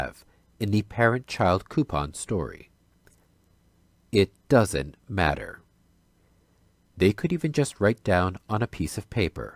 have in the parent-child coupon story? It doesn't matter. They could even just write down on a piece of paper